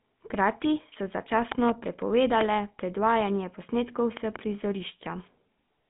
Hkrati so začasno prepovedale predvajanje posnetkov s prizorišča.